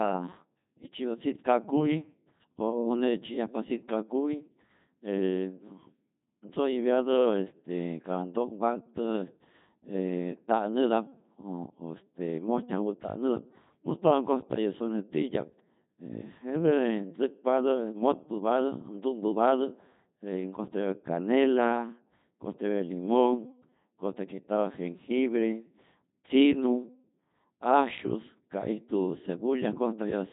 y tzyi'pa't sitka'ku'i, o u une'i tzyiyajpa sitka'ku'i ee ntzo'yäpyatä este ka nto'nhpaptä e e ta'näta'p, o o este mojtyajupä ta'näta'p, mujspatä nkojtayä sone titya'p, e jete ntzäkpatä je motpä'patä ntu'mpäpatä je nkojtapyatä kanela, nkojtapyatä limonh, nkojtakye'tatä jenjibre, tzinu, axus, ka ijtu cepulya nkojtapyatä